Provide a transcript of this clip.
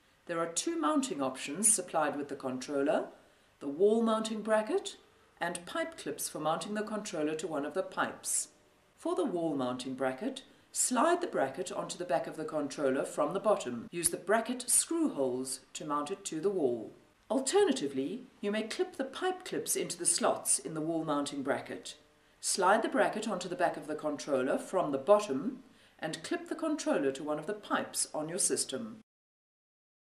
There are two mounting options supplied with the controller, the wall mounting bracket and pipe clips for mounting the controller to one of the pipes. For the wall mounting bracket, slide the bracket onto the back of the controller from the bottom. Use the bracket screw holes to mount it to the wall. Alternatively, you may clip the pipe clips into the slots in the wall mounting bracket. Slide the bracket onto the back of the controller from the bottom and clip the controller to one of the pipes on your system.